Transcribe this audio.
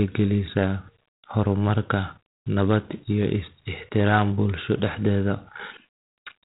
dhiirrigelisa horumar, nabad iyo is-ixtiraam bulshada dhexdeeda.